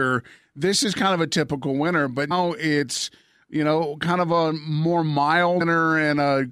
this is kind of a typical winter but now it's you know kind of a more mild winter and a